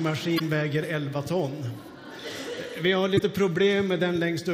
flygmaskin väger 11 ton. Eh, vi har lite problem med den längst